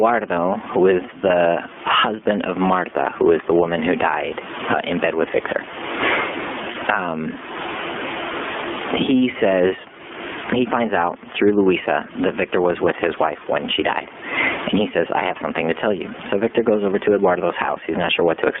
Eduardo, who is the husband of Marta, who is the woman who died uh, in bed with Victor, um, he says he finds out through Luisa that Victor was with his wife when she died. And he says, I have something to tell you. So Victor goes over to Eduardo's house. He's not sure what to